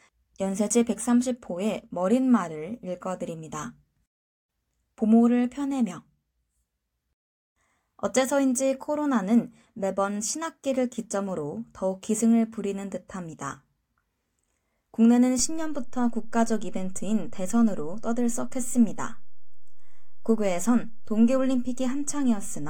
연세지 130호의 머릿말을 읽어드립니다. 보모를 펴내며 어째서인지 코로나는 매번 신학기를 기점으로 더욱 기승을 부리는 듯합니다. 국내는 신년부터 국가적 이벤트인 대선으로 떠들썩했습니다. 국외에선 동계올림픽이 한창이었으나